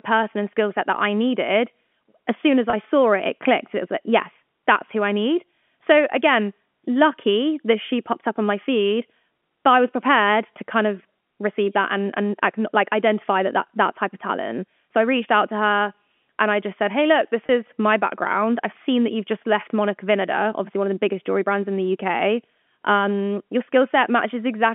person and skill set that I needed, as soon as I saw it, it clicked. It was like, yes, that's who I need. So again, lucky that she popped up on my feed, but I was prepared to kind of receive that and and like identify that, that that type of talent. So I reached out to her and I just said, "Hey, look, this is my background. I've seen that you've just left Monica Vinader, obviously one of the biggest jewelry brands in the UK. Um, your skill set matches exactly